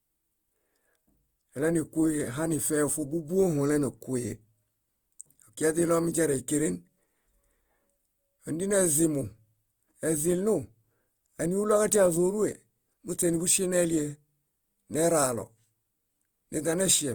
Élanekuoye hani feho fóbubuõho olanokuoye. Okiaźiɭomi tiare ékeren, ondinezimu, ezĩlu, ánihuloġatia ázorue, muśe níḃuŝeno elie. Neralo, neźaneŝieṗ